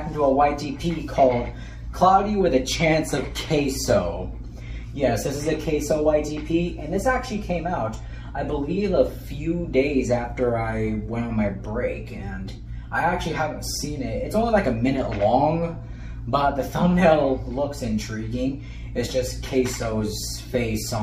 to a YTP called Cloudy with a Chance of CaseOh. Yes, this is a CaseOh YTP and this actually came out, I believe, a few days after I went on my break and I actually haven't seen it. It's only like a minute long, but the thumbnail looks intriguing. It's just CaseOh's face